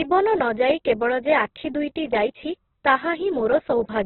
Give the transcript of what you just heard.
ଜୀବନ ନ ଯାଇ କେବଳ ଯେ ଆଖିଦୁଇଟି ଯାଇଛି ତାହାହିଁ ମୋର ସୌଭାଗ୍ୟ